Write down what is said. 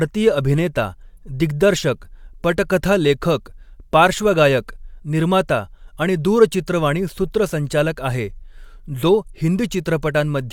भारतीय अभिनेता, दिग्दर्शक, पटकथा लेखक, पार्श्वगायक, निर्माता आणि दूरचित्रवाणी सूत्रसंचालक आहे, जो हिंदी चित्रपटांमध्ये